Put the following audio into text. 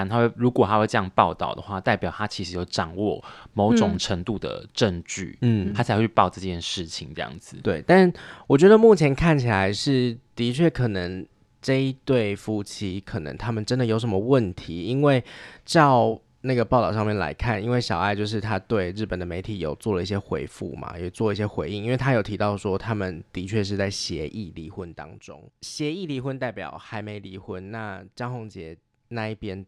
他会如果他会这样报道的话，代表他其实有掌握某种程度的证据，嗯，他才会报这件事情这样子。对，但我觉得目前看起来是的确可能这一对夫妻可能他们真的有什么问题，因为照那个报道上面来看，因为小爱就是他对日本的媒体有做了一些回复嘛，也做一些回应，因为他有提到说他们的确是在协议离婚当中，协议离婚代表还没离婚。那张宏杰那一边